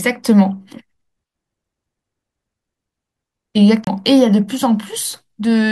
Exactement, exactement. Et il y a de plus en plus de,